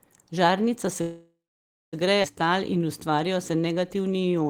Žarnica segreje kristal in ustvarijo se negativni